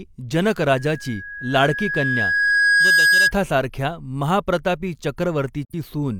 जनक राजाची लाडकी कन्या व दशरथासारख्या महाप्रतापी चक्रवर्तीची सून.